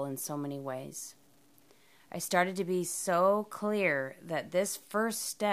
in so many ways. I started to be so clear that this first step